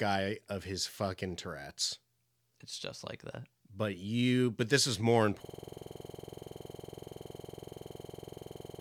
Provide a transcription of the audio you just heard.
guy of his fucking Tourette's. It's just like that. But you, but this is more important